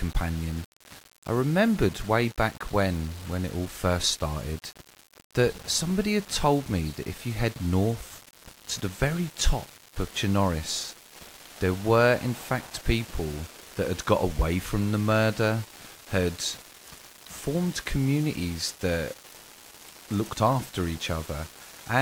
companion, I remembered way back when, when it all first started, that somebody had told me that if you head north to the very top of Chernarus, there were in fact people that had got away from the murder, had formed communities that looked after each other